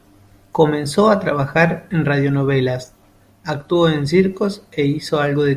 Comenzó a trabajar en radionovelas, actuó en circos e hizo algo de